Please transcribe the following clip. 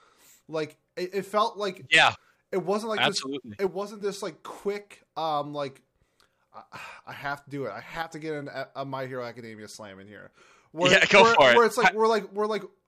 Like it, it felt like yeah it wasn't like Absolutely. this. It wasn't this like quick. Um, like I, I have to do it. I have to get an, a, My Hero Academia slam in here. Where, yeah, go where, for it. Where it's like we're like we're like